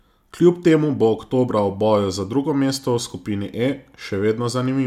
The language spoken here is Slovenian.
Kljub temu bo oktobra v boju za drugo mesto v skupini E še vedno zanimivo.